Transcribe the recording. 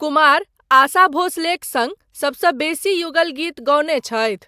कुमार आशा भोंसलेक सङ्ग सबसँ बेसी युगल गीत गओने छथि।